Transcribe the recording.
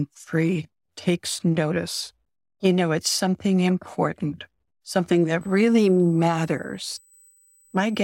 Winfrey takes notice, you know, it's something important, something that really matters. My